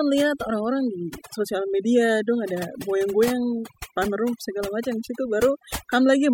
liat orang orang di sosial media dong ada goyang goyang pamer dong pu segala macam disitu baru kam lagi